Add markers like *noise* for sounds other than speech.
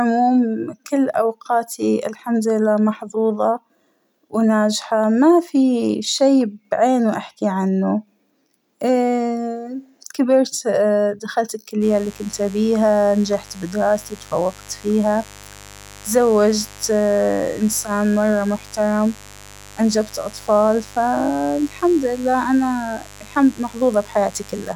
العموم كل أوقاتى الحمد لله محظوظة وناجحة ما فى شى بعينه أحكى عنه ، *hesitation* كبرت اا- دخلت الكلية اللى كنت أبيها نجحت بدراستى تفوقت فيها ، تزوجت اا- إنسان مرة محترم أنجبت أطفال ، فااا- الحمد لله أنا الحمد- محظوظة بحياتى كلها.